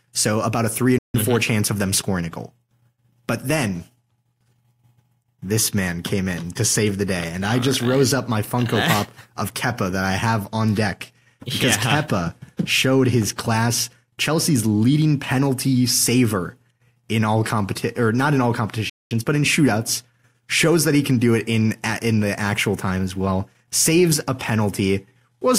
So about a three and 4 mm-hmm. chance of them scoring a goal. But then this man came in to save the day. And I All just right. rose up my Funko Pop of Kepa that I have on deck because yeah. Kepa showed his class Chelsea's leading penalty saver in all competition or not in all competitions, but in shootouts shows that he can do it in in the actual time as well. Saves a penalty. Wasn't